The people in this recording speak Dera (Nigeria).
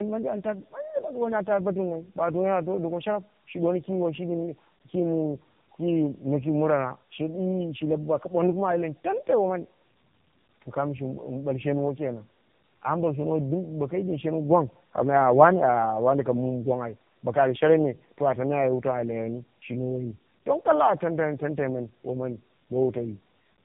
ɓanje, ɓanje boko ɓooni an ta bo dunghai, ba duwi an do ɗuko sharap shi duwoni ki woi shi gɨn, ki mun ki noki murana shi ɗii shi lab baka ɓooni kuma a yileni tantai womani, to kamo shimi wu ɓale shenwo kenan amma be shenwo dɨm bo kai gɨn shen gwang awu ɓalmai wane ah wane kam mum gwang ai boko alyi sharap me, to a tani aye wutau a legheni shi nowe yini tong kalla a tantai womani bo wutaun